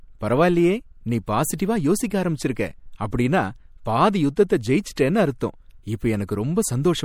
பரவாயில்லையே, நீ பாசிட்டிவா யோசிக்க ஆரம்பிச்சிருக்க, அப்படின்னா பாதி யுத்தத்த ஜெயிச்சிட்டேன்னு அர்த்தம். இப்ப எனக்கு ரொம்ப சந்தோஷமா